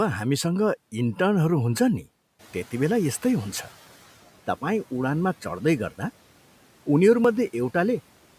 हामीसँग इन्टर्नहरू हुन्छन् नि, त्यतिबेला यस्तै हुन्छ। तपाईँ उडानमा चढ्दै गर्दा उनीहरूमध्ये एउटाले